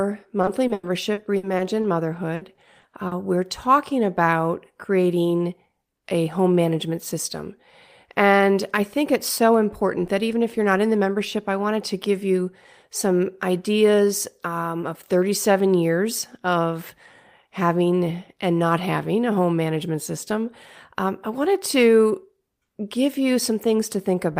monthly membership, Reimagine Motherhood, uh, we're talking about creating a home management system. And I think it's so important that even if you're not in the membership, I wanted to give you some ideas um, of 37 years of having and not having a home management system. Um, I wanted to give you some things to think